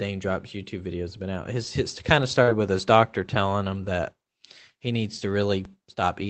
Daym Drop's YouTube videos have been out. His, his kind of started with his doctor telling him that he needs to really stop